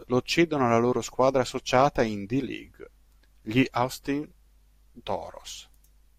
lo cedono alla loro squadra associata in D-League, gli Austin Toros.